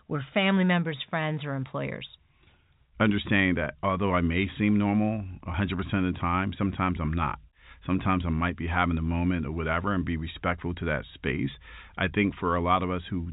we're family members, friends, or employers? understanding that although I may seem normal 100% of the time, sometimes I'm not. Sometimes I might be having a moment or whatever and be respectful to that space. I think for a lot of us who